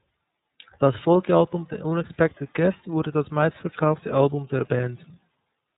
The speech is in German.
Das Folgealbum "The Unexpected Guest" wurde das meistverkaufte Album der Band.